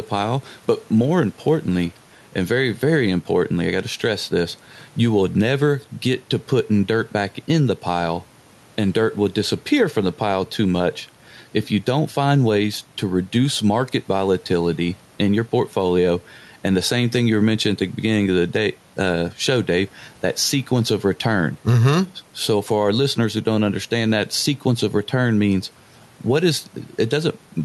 pile, but more importantly, and very, very importantly, I got to stress this you will never get to putting dirt back in the pile, and dirt will disappear from the pile too much if you don't find ways to reduce market volatility in your portfolio. And the same thing you were at the beginning of the day, uh, show, Dave, that sequence of return. Mm-hmm. So, for our listeners who don't understand that, sequence of return means what is it doesn't